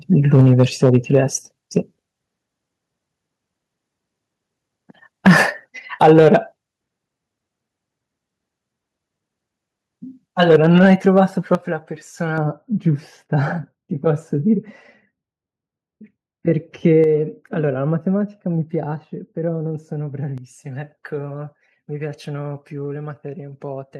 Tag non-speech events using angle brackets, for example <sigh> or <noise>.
dell'Università di Trieste. Sì. Allora, allora, non hai trovato proprio la persona giusta, <laughs> ti posso dire. Perché, allora, la matematica mi piace, però non sono bravissima, ecco, mi piacciono più le materie un po'